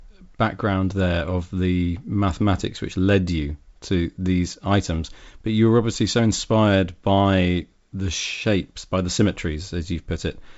background there of the mathematics which led you to these items, but you were obviously so inspired by the shapes, by the symmetries, as you've put it,